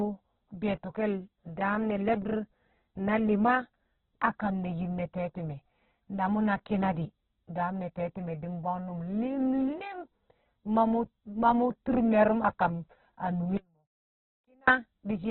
bi̱i̱toke̱l daam ne le̱bdi̱r na li̱ma a kan ne̱ yim ne̱ te̱ti̱me̱ na mṵ na kina di̱ daam ne tetume din mbwang nṵm li̱mli̱m ma mṵ tṵṵr me̱rṵm akam a nungel di̱shi̱